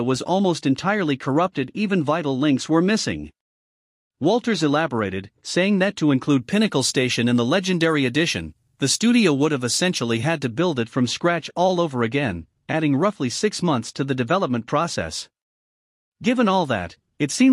was almost entirely corrupted, even vital links were missing. Walters elaborated, saying that to include Pinnacle Station in the Legendary Edition, the studio would have essentially had to build it from scratch all over again, adding roughly six months to the development process. Given all that, it seems